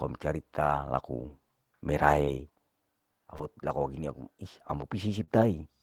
ami carita laku merai au laku aku pisie isi tai